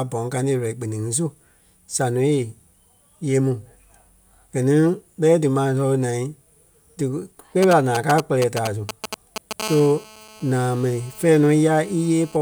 Bong County lɔ́ii kpiniŋ ŋí su Sanoyea yêei mu. Gɛ ni ɓɛi dímaa sɔlɔ ɓo naa dí ku- kpɛɛ fêi la naa káa kpɛlɛɛ taai su. So naa mɛni fɛ̂ɛ nɔ yái íyee pɔɔ